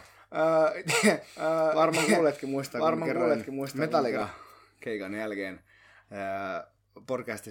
varmaan kuuletkin muistaa, kun kerroin Metallica-keikan jälkeen podcastissa